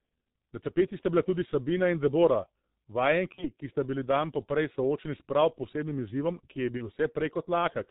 Na tapeti sta bili tudi Sabina in Debora, vajenki, ki sta bili dan poprej soočeni s prav posebnim izzivom, ki je bil vse prej kot lahek.